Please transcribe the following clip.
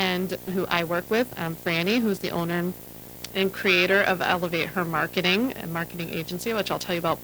and who I work with, um, Franny, who's the owner and creator of Elevate Her Marketing, a marketing agency, which I'll tell you about